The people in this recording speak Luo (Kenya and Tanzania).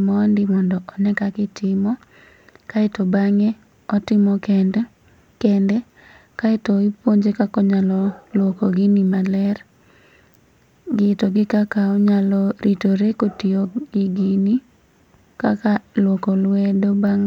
mondi mondo onee kakitime kae to bang'e otime kende kae to ipuonje kakonyalo luoko gini maler to gi kaka onyalo ritore kotiyo gi gini kaka luoko luedo bang'